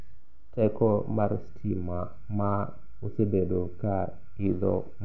teko mar stima ma osebedo ka idho